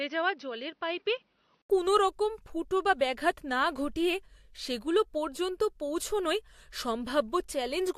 যাওয়া জলের পাইপে কোনওরকম ফুটো বা ব্যাঘাত না ঘটিয়ে সেগুলো পর্যন্ত পৌঁছনোয় সম্ভাব্য চ্যালেঞ্জগুলোর কথাই